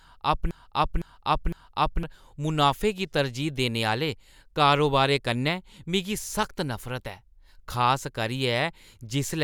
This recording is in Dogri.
मुनाफे गी तरजीह् देने आह्‌ले कारोबारें कन्नै मिगी सख्त नफरत ऐ, खास करियै जिसलै